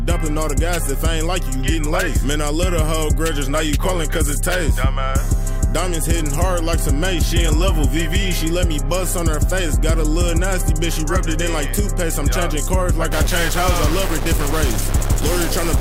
dumping all the gas if I ain't like you, you getting laced. Man, I love the whole grudges, now you calling cause it's taste. Dumbass. Diamonds hitting hard like some mace. She in level VV. She let me bust on her face. Got a little nasty bitch. She rubbed it in like toothpaste. I'm changing cars like I change houses. I love her different race. Lawyer trying to